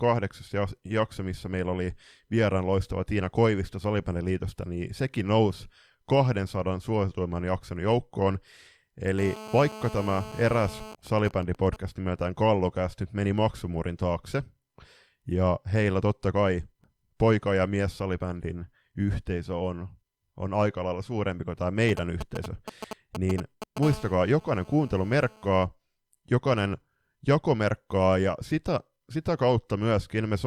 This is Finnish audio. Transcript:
48. jakso, missä meillä oli vieraan loistava Tiina Koivisto Salipäneliitosta, niin sekin nousi 200 suosituimman jakson joukkoon. Eli vaikka tämä eräs salibändipodcast nimeltään Kallokästi nyt meni maksumurin taakse, ja heillä totta kai poika- ja mies salibändin yhteisö on, on aika lailla suurempi kuin tämä meidän yhteisö, niin muistakaa, jokainen kuuntelu merkkaa, jokainen jakomerkkaa ja sitä, sitä kautta myöskin me